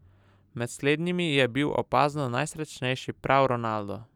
Med slednjimi je bil opazno najsrečnejši prav Ronaldo.